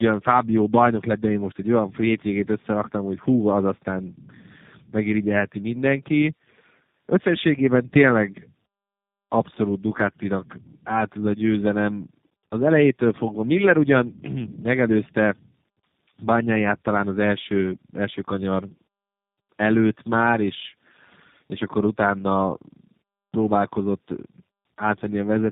ugyan Fábio bajnok lett, de én most egy olyan hétvégét összeraktam, hogy hú, az aztán megirigyelheti mindenki. Összességében tényleg abszolút Ducatinak állt ez a győzelem az elejétől fogva. Miller ugyan megelőzte bányáját talán az első, első kanyar előtt már, és, és akkor utána próbálkozott átvenni a vezetést,